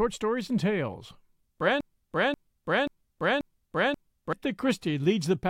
Short Stories and Tales. Brand Agatha Christie leads the